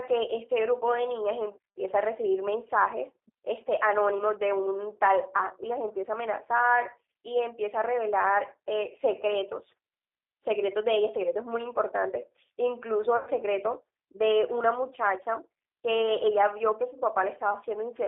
que este grupo de niñas empieza a recibir mensajes este, anónimos de un tal A y las empieza a amenazar y empieza a revelar eh, secretos secretos de ella, secretos muy importantes, incluso secreto de una muchacha que ella vio que su papá le estaba haciendo infiel